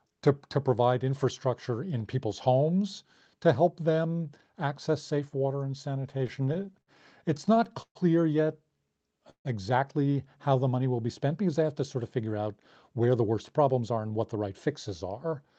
to, to provide infrastructure in people's homes to help them access safe water and sanitation. It, it's not clear yet exactly how the money will be spent because they have to sort of figure out where the worst problems are and what the right fixes are.